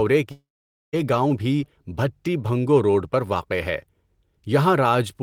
يہ گاؤں بھى بھٹى بھنگو روڈ پر واقع ہے۔ یہاں راجپوت